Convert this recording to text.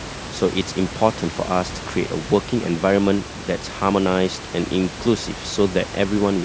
so it's important for us to create a working environment that's harmonised and inclusive so that everyone